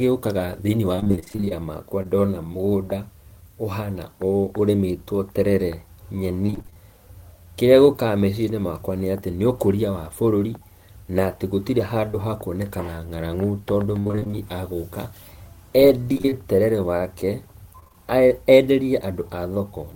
gĩũkaga thĩiniĩ wa meciria makwa ndona mũgunda ũhana ũũ ũrĩmetwo terere, nyeni, kĩrĩa gĩũkaga meciria-inĩ makwa nĩ ũkũria wa bũrũri, na atĩ gũtiri handũ hakuonekana ng’arangu tondũ mũrimi agũka endie terere wake enderie andũ a thoko,